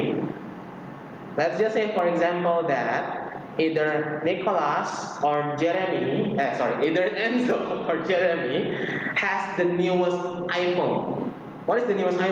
Let's just say, for example, that either Nicholas or Jeremy, uh, sorry, either Enzo or Jeremy has the newest iPhone. What is the newest iPhone